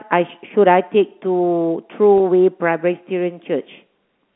I should I take to True Way Presbyterian Church